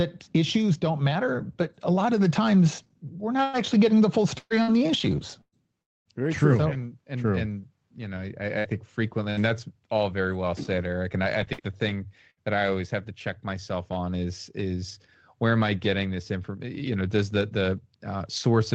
that issues don't matter, but a lot of the times we're not actually getting the full story on the issues. Very true. and, and, true. and you know, I, I, think frequently, and that's all very well said, Eric. And I, I, think the thing that I always have to check myself on is is where am I getting this information? You know, does the the uh, source